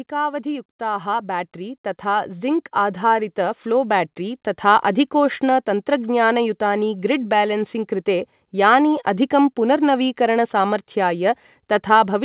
अधिकावधियुक्ताः battery, यथा zinc आधारितं, flow battery, तथा अधिकोष्ण तन्त्रज्ञानयुतानि ग्रिड् ब्यालेन्सिङ्ग् कृते, यानि अधिकं पुनर्नवीकरणसामर्थ्याय तथा